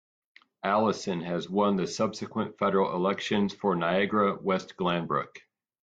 Allison has won the subsequent federal elections for Niagara West-Glanbrook.